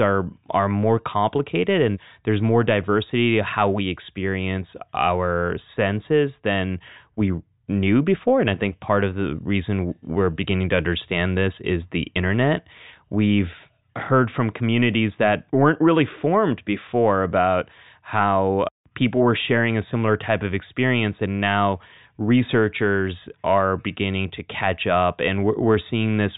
are are more complicated and there's more diversity to how we experience our senses than we knew before and I think part of the reason we're beginning to understand this is the internet. We've heard from communities that weren't really formed before about how people were sharing a similar type of experience and now researchers are beginning to catch up and we're, seeing this